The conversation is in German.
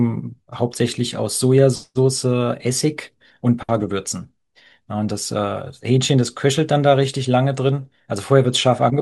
zum, hauptsächlich aus Sojasauce, Essig und ein paar Gewürzen. Ja, Und das äh, Hähnchen, das köchelt dann da richtig lange drin. Also vorher wird es scharf